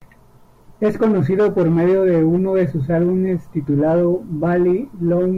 Es conocido por medio de uno de sus álbumes titulado "Bali Lounge"